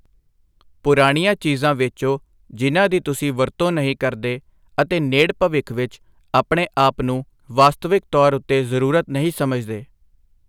ਪੁਰਾਣੀਆਂ ਚੀਜ਼ਾਂ ਵੇਚੋ ਜਿਨ੍ਹਾਂ ਦੀ ਤੁਸੀਂ ਵਰਤੋਂ ਨਹੀਂ ਕਰਦੇ ਅਤੇ ਨੇੜ ਭਵਿੱਖ ਵਿੱਚ ਆਪਣੇ ਆਪ ਨੂੰ ਵਾਸਤਵਿਕ ਤੌਰ ਉੱਤੇ ਜ਼ਰੂਰਤ ਨਹੀਂ ਸਮਝਦੇ।